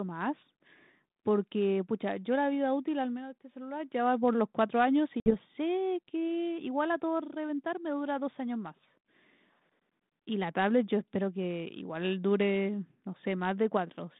más, porque, pucha, yo la vida útil al menos de este celular ya va por los cuatro años y sé que igual a todo reventar me dura dos años más. Y la tablet yo espero que igual dure, no sé, más de cuatro,